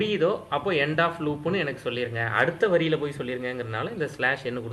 முடியுதோ அப்போ end of லூப்புன்னு எனக்கு சொல்லிடுங்க அடுத்த வரியில் போய் சொல்லிடுங்கிறனால இந்த ஸ்லாஷ் என்ன